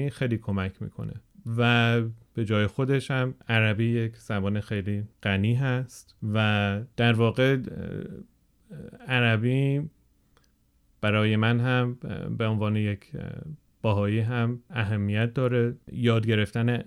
خیلی کمک میکنه و به جای خودش هم عربی یک زبان خیلی غنی هست و در واقع عربی برای من هم به عنوان یک باهایی هم اهمیت داره یاد گرفتن